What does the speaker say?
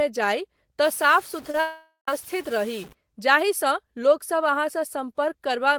जाइ तँ साफ सुथरा व्यवस्थित रही जाहिसँ लोकसब अहाँसँ सम्पर्क करबामे